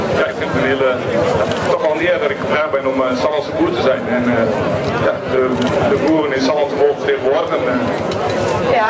ja, ik vind het een hele, toch al een eer dat ik gevraagd ben om een eh, Sallandse boer te zijn. En eh, ja, de, de, boeren in Salland te mogen vertegenwoordigen. Eh. Ja,